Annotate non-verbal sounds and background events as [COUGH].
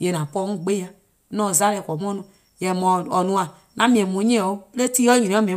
'ye 'on no-eh? :an 'tmo-dih 'on sih-dih, 'on se 'mona :korn 'on 'ye no, 'jorwor: [HESITATION] :mor :or no-a 'an mu-eh :on 'nyi 'de :or 'nyi-eh 'on,